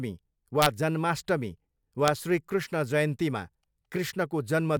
वा जन्माष्टमी वा श्रीकृष्ण जयन्तीमा कृष्णको जन्मदिन